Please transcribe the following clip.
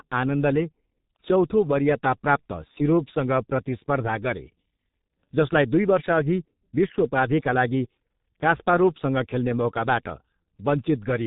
आनन्दले चौथो वरियताप्राप्त सिरोभसँग प्रतिस्पर्धा गरे, जसलाई दुई वर्षअघि विश्व उपाधिका लागि कास्पारोभसँग खेल्ने मौकाबाट बञ्चित